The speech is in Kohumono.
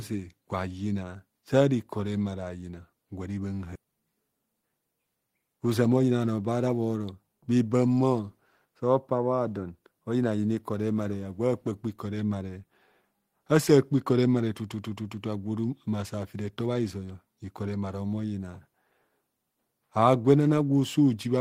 gwa yina sara ikor remare ayina gwa rebhan ozama oyina bhanor bharabhoro bhebamor so pa bhadon oyinayina ikor remare agwo akpakpe ikor remare asa kpe ikor remare tutututu agwo orom mma safi retor bha hizoi ikor remare omor yina agwenanana gwo so ji bha